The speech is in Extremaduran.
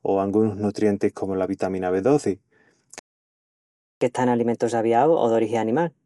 o angunus nutrientis comu la vitamina B12, que está en alimentus aviaus o d'origi animal.